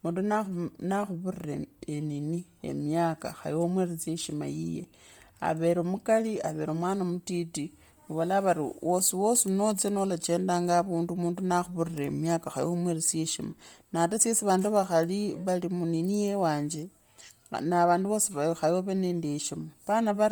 mundu na khuvise enini emiaka, khaye tsa omweresye eheshima yilye avere mukali avere mwana mutiti vavoka vari wasi wasi nolachendanga avundu vuli mundu na khuviire miaka khoye umweresye heshima na ata syesi vandu vakhali vali munini yewanje, na vandu vosi ukhoye ove nende eheshima pana, vari